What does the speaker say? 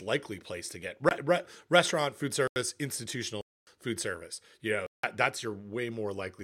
likely place to get re- re- restaurant food service, institutional food service. You know that that's your way more likely